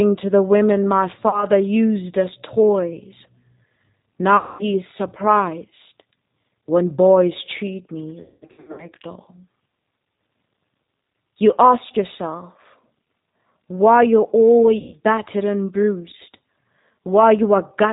to the women my father used as toys. Now is surprised when boys treat me like a rag doll. You ask yourself why you're always battered and bruised, why you are